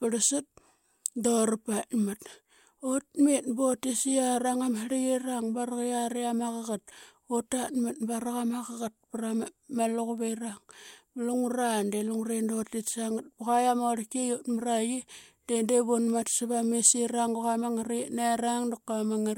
parlsat dura paikmat. Utmit sa yiarang ama srli yirang barak yiari ama qaqat. Utatmat baraqa ma qaqat pr ama luquvirang. Lungura de lungure dutis sa ngat ba qua i ama orlki i ut mra qi de div unmat sav ma misirang i qua ama ngaraqit nerang da kua ngara